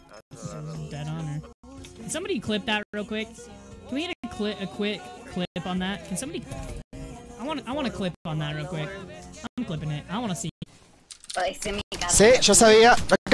Dead on her. Can somebody clip that real quick? Can we get a, clip, a quick clip on that? Can somebody... I want I want to clip on that real quick. I'm clipping it. I want to see. Sí, yo sabía. Acá,